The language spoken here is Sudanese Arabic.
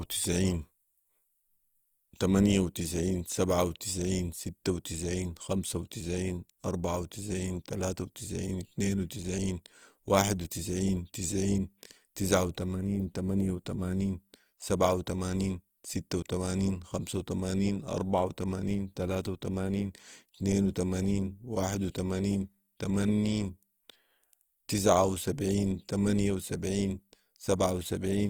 وتسعين ، تمانيه وتسعين ، سبعه وتسعين ، سته وتسعين ، خمس وتسعين ، اربعه وتسعين ، تلاته وتسعين ، اتنين وتسعين ، واحد وتسعين ، تسعين ، تسعه وتمانين ، تمانيه وتمانين ، سبعه وتمانين ، سته وتمانين ، خمسه وتمانين ، اربعه وتمانين ، تلاته وتمانين ، اتنين وتمانين ، واحد وتمانين ، تمانين ، تسعه وسبعين ، تمانيه وسبعين ، سبعه وسبعين